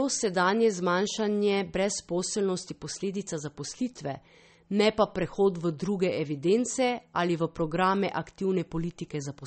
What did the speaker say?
sedanje zmanjšanje brezposelnosti posledica zaposlitve, ne pa prehod v druge evidence ali v programe aktivne politike